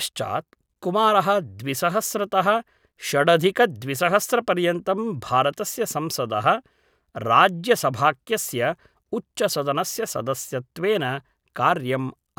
पश्चात् कुमारः द्विसहस्रतः षडधिकद्विसहस्रपर्यन्तं भारतस्य संसदः राज्यसभाख्यस्य उच्चसदनस्य सदस्यत्वेन कार्यम्